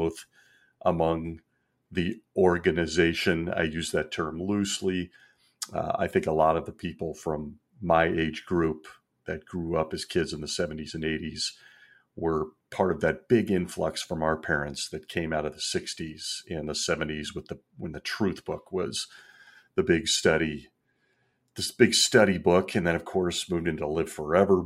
among the organization. I use that term loosely. Uh, I think a lot of the people from my age group that grew up as kids in the 70s and 80s were part of that big influx from our parents that came out of the 60s and the 70s with the when the truth book was the big study this big study book and then of course moved into live forever